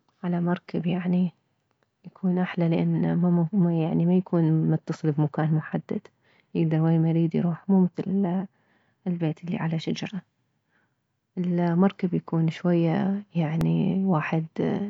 على مركب يعني يكون احلى لان ما يعني ما يكون متصل بمكان محدد يكدر وين ما يريد يروح مو مثل البيت الي على شجرة المركب يكون شوية يعني واحد